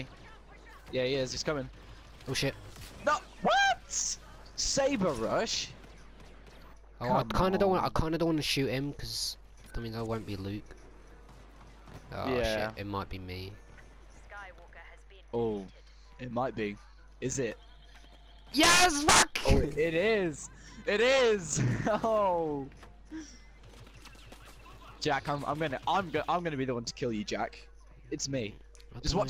Yeah, he is. He's coming. Oh shit. No. What? saber rush? Oh, Come I kind of don't. Wanna, I kind of don't want to shoot him because that means I won't be Luke. Oh yeah. shit! It might be me. Oh, it might be. Is it? Yes! Fuck! Oh, it is. It is. oh. Jack, I'm, I'm gonna, I'm gonna, I'm gonna be the one to kill you, Jack. It's me. Just watch